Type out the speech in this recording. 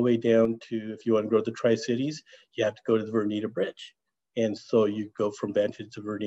way down to, if you want to go to the Tri Cities, you have to go to the Vernita Bridge. And so you go from Vantage to Vernita,